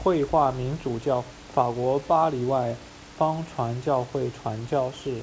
惠化民主教，法国巴黎外方传教会传教士